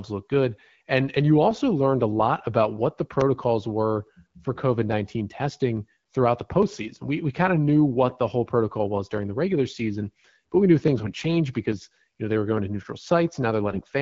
look good and and you also learned a lot about what the protocols were for covid-19 testing throughout the postseason we, we kind of knew what the whole protocol was during the regular season but we knew things would change because you know they were going to neutral sites now they're letting